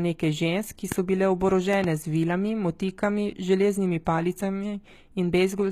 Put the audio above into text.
nekaj žensk, ki so bile oborožene z vilami, motikami, železnimi palicami in